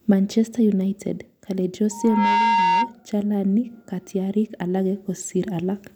Manchester United: Kale Jose Mourinho chalani katyarik alage kosir alak